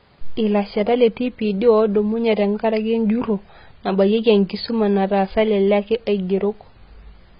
Ilashetak le TPD oodumunye tengaraki enjurro nabayieki enkisuma nataasa lele ake aigerok